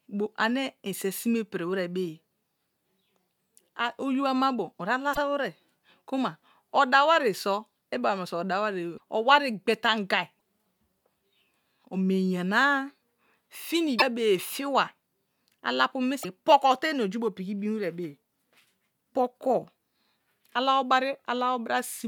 bru ane inse sime pri wire berge oyibo ama bo olaya wise kuma odawari so ibawa odawan owari gbe te angai omieye yana a fina lorija berfe fiba alapu misaki poko te ina lou piki bin wire beye potro. Alabo bari ala bo bra